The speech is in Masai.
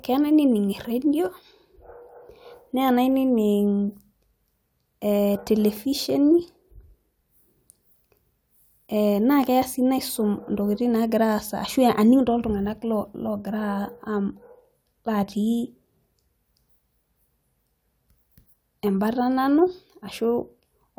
keya nainining eredio neya nainining' telefisheni naa keya sii naisum, ntokitin naagira aasa ashu aning' tooltunganak latii ebata nanu ashu